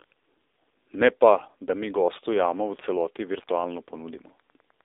Ne pa, da mi gostu jamo v celoti virtualno ponudimo.